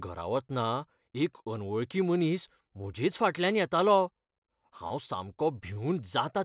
घरा वतना एक अनवळखी मनीस म्हजेच फाटल्यान येतालो. हांव सामको भिंवन जाता